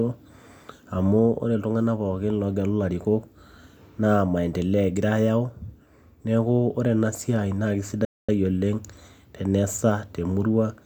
amu ore iltiung'anak pookin loogelu ilarikok naa maendeleo egira ayau neeku ore ena siai naa kisidai oleng teneesa temurua